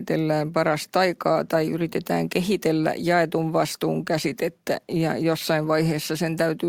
käsitellään parasta aikaa tai yritetään kehitellä jaetun vastuun käsitettä ja jossain vaiheessa sen täytyy